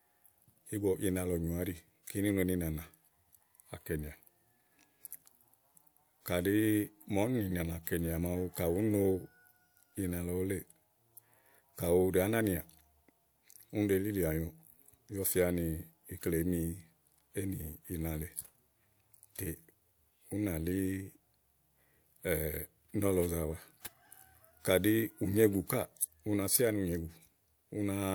ígbɔ ina lɔ nyòoà áɖì kíni úne nì nànà akɛ̀nìá kàɖi màa úni nì nànà kɛ̀nìà màawu kà ùú no ina lɔ wuléè, ka ù ɖàá nanìà, úni ɖèé lilìà nyo, yá ù fía ni ikle èé mi éènìna lèe tè ú ná lí nɔ̀lɔ zàa wa kàɖi ù nyegù káà una fía ni ù nyegù ú náa